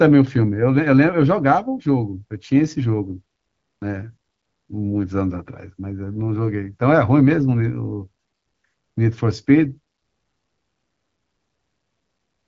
também o filme. Eu, le- eu lembro, eu jogava o jogo, eu tinha esse jogo. né? muitos anos atrás, mas eu não joguei. Então é ruim mesmo o Need for Speed,